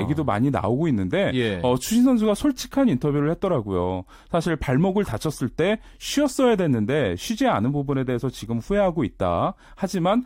얘기도 많이 나오고 있는데 예. 어, 추신 선수가 솔직한 인터뷰를 했더라고요. 사실 발목을 다쳤을 때 쉬었어야 됐는데 쉬지 않은 부분에 대해서 지금 후회하고 있다. 하지만